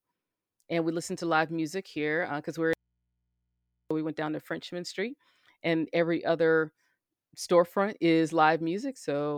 and we listened to live music here because uh, we're so we went down to frenchmen street and every other storefront is live music so